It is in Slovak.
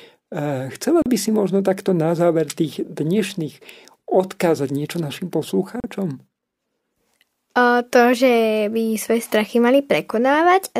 E, chcela by si možno takto na záver tých dnešných odkázať niečo našim poslucháčom? O to, že by svoje strachy mali prekonávať a